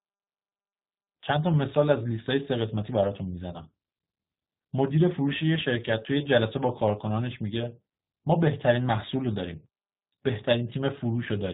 چند تا مثال از لیستای سه قسمتی براتون میزنم مدیر فروش یه شرکت توی جلسه با کارکنانش میگه ما بهترین محصول رو داریم بهترین تیم فروش رو داریم